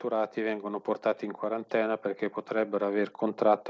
sventurati vengono portati in quarantena perché potrebbero aver contratto il